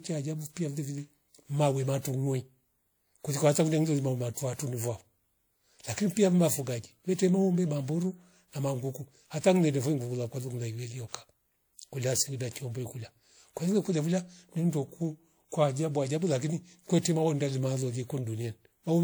cha ajabu pia vilevile mawe matungwei kozikwata uremzile limoma twatu nevwa lakini pia vima fugaji vete noombi mamburu na mangoku hata ngele voinduvula koli mlaivelia oka kulia segida chombo ikula kwaile kuliya vula ni mndoku kwa ajabu ajabu lakini maondali maazo ziekundule muava